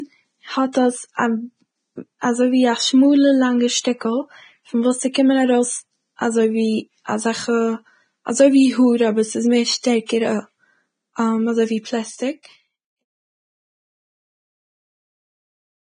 האט עס א אזויווי א שמאלע לאנגע שטיקל פון וואס ס'קומען ארויס אזויווי אזעלכע אזויווי האר אבער ס'איז מער שטערקערע אזויווי פלעסטיק, און ווען מ'- מ'לייגט עס אויף